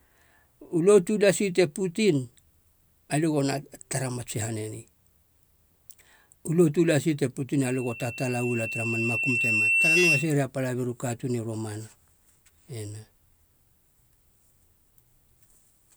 u lotu lasi te putin alie gona tara mats han eni, u lotu lasi te putin alo go tatalau la tara man makum tema tara noahaseri a palabi ru katuun i romana, ena.